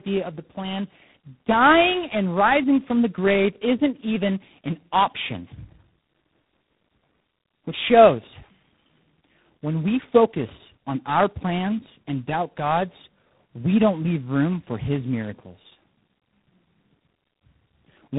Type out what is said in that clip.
idea of the plan, dying and rising from the grave isn't even an option. Which shows when we focus on our plans and doubt God's, we don't leave room for his miracles.